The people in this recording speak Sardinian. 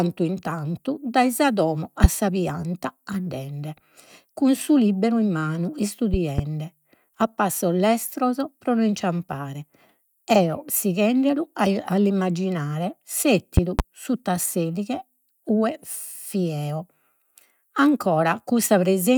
tantu in tantu dae sa domo a sa pianta andende, cun su libberu in manu, istudiende a passos lestros, pro no inciampare. Eo sighendelu a l'immagginare, settidu sutta s'elighe ue fio eo, ancora cussa presenzia